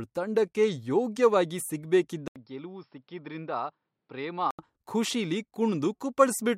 ತಂಡಕ್ಕೆ ಯೋಗ್ಯವಾಗಿ ಸಿಗ್ಬೇಕಿದ್ದ ಗೆಲುವು ಸಿಕ್ಕಿದ್ರಿಂದ ಪ್ರೇಮಾ ಖುಷಿಲಿ ಕುಣ್ದು ಕುಪ್ಪಳ್ಸ್ಬಿಟ್ಳು.